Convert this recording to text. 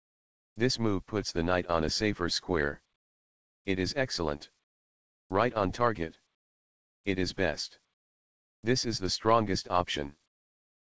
This move puts the knight on a safer square. It is excellent. Right on target. It is best. This is the strongest option.